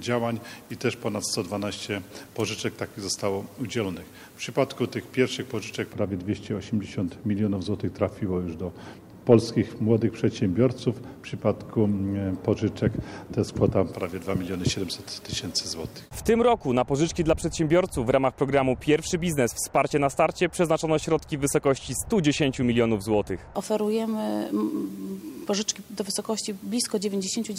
działań i też ponad 112 pożyczek takich zostało udzielonych. W przypadku tych pierwszych pożyczek prawie 280 milionów złotych trafiło już do polskich młodych przedsiębiorców. W przypadku mm, pożyczek to jest kwota prawie 2 miliony 700 tysięcy złotych. W tym roku na pożyczki dla przedsiębiorców w ramach programu Pierwszy Biznes Wsparcie na Starcie przeznaczono środki w wysokości 110 milionów złotych. Oferujemy pożyczki do wysokości blisko 99